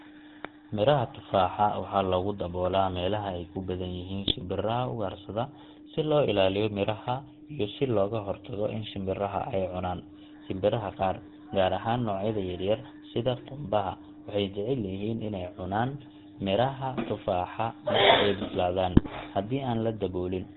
Miraha tufaaxa waxaa loogu daboolaa meelaha ay ku badan yihiin shimbiraha ugaarsada si loo ilaaliyo miraha iyo si looga hortago in shimbiraha ay cunaan. Shimbiraha qaar, gaar ahaan noocyada yaryar sida qumbaha, waxay jecel yihiin inay cuna miraha tufaaxa marka ay bislaadaan. Haddii aan la daboolin,